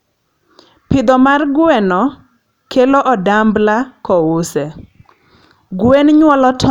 Pidho mar gweno kelo odambla ka ouse. Gwen nyuolo